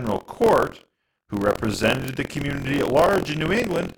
court, who represented the community at large in New England,